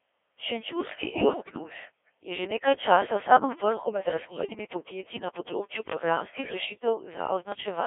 Šenčurski Euro Plus je že nekaj časa v samem vrhu med razvojnimi podjetji na področju programskih rešitev za označevanje.